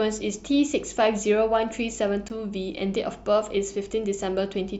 IS T six five Zero one three seven two V and Date of birth IS fifteen December twenty